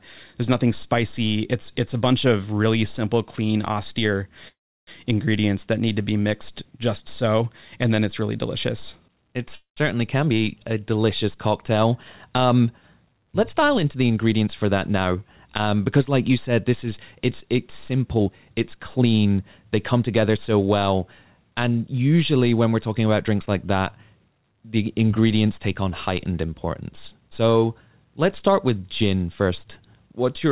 There's nothing spicy. It's it's a bunch of really simple, clean, austere ingredients that need to be mixed just so, and then it's really delicious it certainly can be a delicious cocktail. Um, let's dial into the ingredients for that now, um, because, like you said, this is it's it's simple, it's clean. They come together so well, and usually when we're talking about drinks like that, the ingredients take on heightened importance. So let's start with gin first. What's your